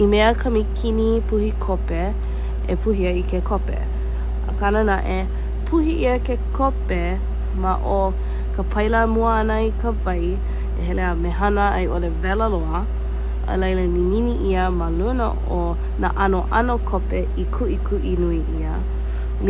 I mea ka mikini puhi kope e puhi ai i ke kope Kanana e puhi ia ke kope maʻo ka paila mua ana i ka wai e hele a me hana aiʻole wela loa a laila i ninini ia ma luna o nā anoʻano kope i kuʻikuʻi nui ia